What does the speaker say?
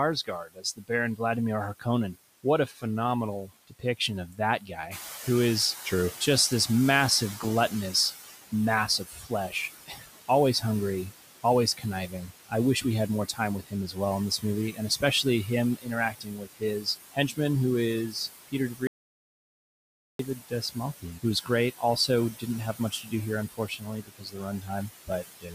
Skarsgård as the Baron Vladimir Harkonnen what a phenomenal depiction of that guy who is true just this massive gluttonous mass of flesh always hungry always conniving i wish we had more time with him as well in this movie and especially him interacting with his henchman who is Piter De David Dastmalchian, who's great. Also, didn't have much to do here, unfortunately, because of the runtime. But yeah,